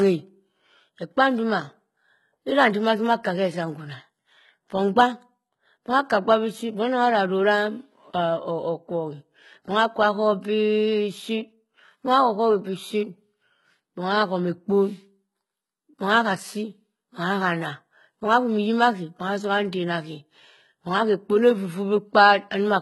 Ekpang ndoma. irah nzima ahumokah hezam ngwuna e. bong gbah. Bongha aka gba bishit bongha ada rorah akwohi. Bongha akwa khok bii shit. Bongha akho khoghi bishit. Bongha ahoma ekpon bongha gha asii, bongha ghe annah, bongha hum iyib aghe. bongha azoha nten aghe ekpon. Efufu bikpar anima